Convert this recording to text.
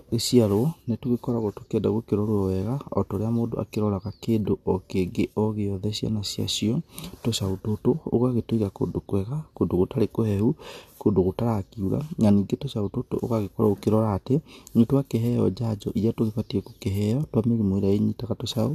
twagĩciarwo nĩ tũgĩkoragwo tũkĩenda gũkĩrorwo wega otorĩa mũndũ akĩroraga kĩndũ o kĩngĩ o gĩothe ciana cia cio. Tũcaũ tũtũ ũgagĩtũiga kũndũ kwega, kũndũ gũtarĩ kũhehu, kũndũ gũtarakiũra, na ningĩ tũcaũ tũtũ ũgagĩkorwo ũkĩrora atĩ nĩ twakĩheo njanjo irĩa tũgĩbatie kũheo twa mĩrimũ ĩrĩa ĩnyitaga tũcaũ.